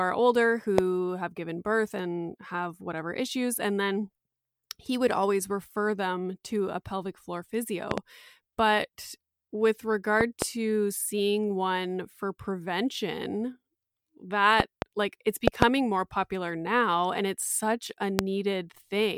are older who have given birth and have whatever issues. And then he would always refer them to a pelvic floor physio. But with regard to seeing one for prevention, that like it's becoming more popular now and it's such a needed thing